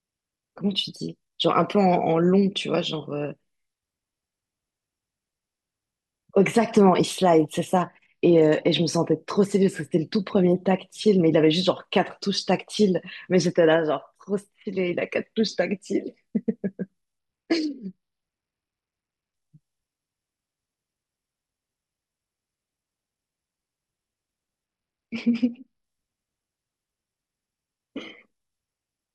comment tu dis? Genre un peu en, en long, tu vois, genre. euh, Exactement, il slide, c'est ça. Et, euh, et je me sentais trop stylée parce que c'était le tout premier tactile, mais il avait juste genre quatre touches tactiles. Mais j'étais là, genre trop stylé, il a quatre touches tactiles.